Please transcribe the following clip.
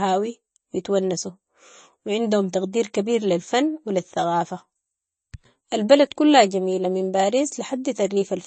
القهاوي ويتونسوا وعندهم تقدير كبير للفن وللثقافة ،البلد كلها جميلة من باريس لحدي الريف